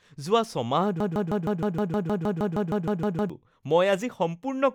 যোৱা ছমাহ মই আজি সম্পূৰ্ণ